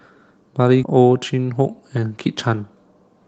Balli Ow Chin Hock and Kit Chan